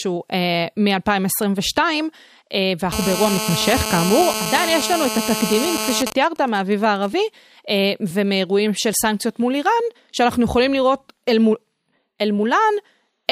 אה, מ-2022, אה, ואנחנו באירוע מתמשך, כאמור, עדיין יש לנו את התקדימים, כפי שתיארת, מהאביב הערבי, אה, ומאירועים של סנקציות מול איראן, שאנחנו יכולים לראות אל, מול, אל מולן,